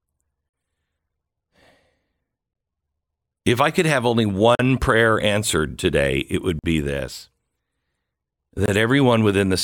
If I could have only one prayer answered today, it would be this that everyone within the